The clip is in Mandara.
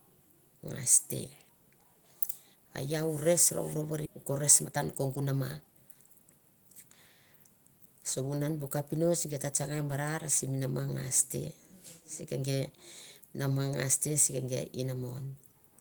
ngas te a iau u res rovrovoriue u ko res matan kongu nama suvunan rov kapinots die la tsana inamakokotia ra simi nama ngaste sf kegi nama ngas te si kegi inamon